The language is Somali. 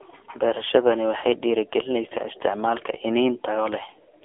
Beerashadani waxay dhiirigelinaysaa isticmaalka iniin tayo leh.